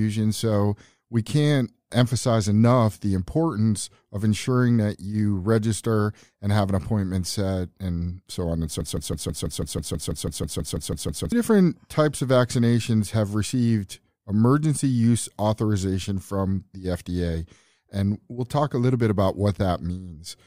So we can't emphasize enough the importance of ensuring that you register and have an appointment set and so on and so different types of vaccinations have received emergency use authorization from the FDA, and we'll talk a little bit about what that means.